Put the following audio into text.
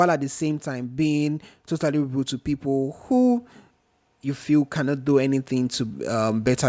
while at the same time being totally rude to people who you feel cannot do anything to um, better